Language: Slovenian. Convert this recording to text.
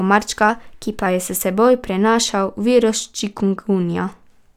komarčka, ki pa je s seboj prenašal virus čikungunja.